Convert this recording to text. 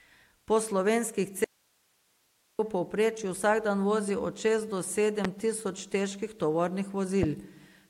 Po slovenskih v povprečju vsak dan vozi od šest do sedem tisoč težkih tovornih vozil.